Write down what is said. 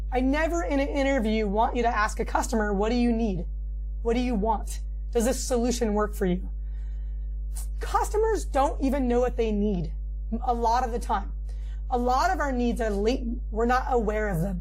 I never in an interview want you to ask a customer, What do you need? What do you want? Does this solution work for you? Customers don't even know what they need a lot of the time. A lot of our needs are latent. We're not aware of them.